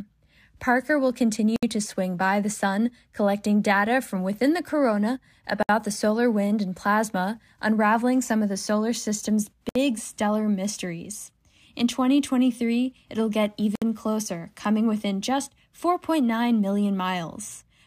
Parker will continue to swing by the sun, collecting data from within the corona about the solar wind and plasma, unraveling some of the solar system's big stellar mysteries. In 2023, it'll get even closer, coming within just 4.9 million miles.